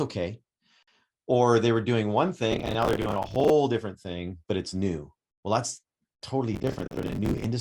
okay. Or they were doing one thing and now they're doing a whole different thing, but it's new. Well, that's totally different. They're in a new industry